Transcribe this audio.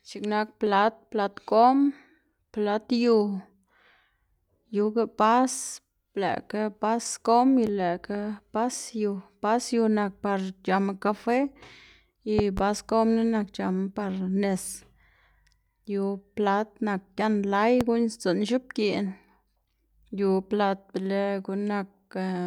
x̱iꞌk nak plat, plat gom, plat yu, yuga bas, lëꞌkga bas gom y lëꞌkga bas yu, bas yu nak par c̲h̲ama kafe y bas gomna nak par nis, yu plat nak gian lay guꞌn sdzuꞌn x̱oꞌbgiꞌn, yu plat be lëꞌ guꞌn nak